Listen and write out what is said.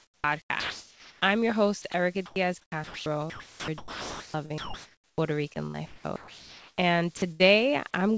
podcast. I'm your host, Erika Diaz Castro, your Jesus loving Puerto Rican life coach. And today I'm